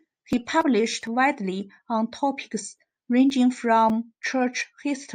He published widely on topics ranging from church